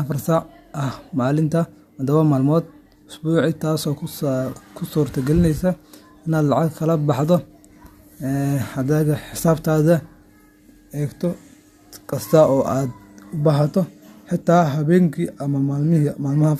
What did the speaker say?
saac ah maalintii, todoba maalmood usbuucii, taasoo kuu suurta galinaysa inaad lacag kala baxdo, hadhaaga xisaabta eegto, ama lacag u wareejiso xisaab kale wakhti kasta oo aad u baahato, xitaa habeenkii ama maalmaha